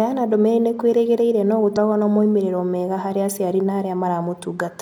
Kũheana ndũmĩrĩri nĩ kwĩrĩgĩrĩire no gũtikoragwo na moimĩrĩro mega harĩ aciari na arĩa maramatungata.